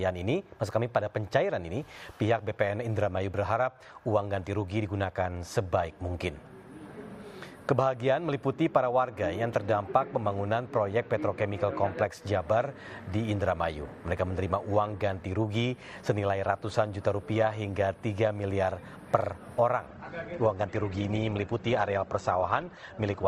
ini, maksud kami pada pencairan ini, pihak BPN Indramayu berharap uang ganti rugi digunakan sebaik mungkin. Kebahagiaan meliputi para warga yang terdampak pembangunan proyek petrochemical kompleks Jabar di Indramayu. Mereka menerima uang ganti rugi senilai ratusan juta rupiah hingga 3 miliar per orang. Uang ganti rugi ini meliputi areal persawahan milik